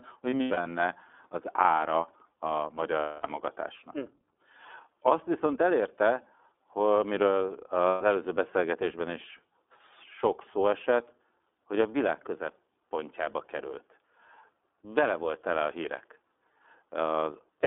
hogy mi lenne az ára a magyar támogatásnak. Uh-huh. Azt viszont elérte, amiről az előző beszélgetésben is sok szó esett, hogy a világ középpontjába került. Vele volt tele a hírek. Az